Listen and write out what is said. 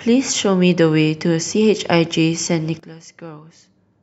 please show me the way to C H I J Saint Nicholas Girls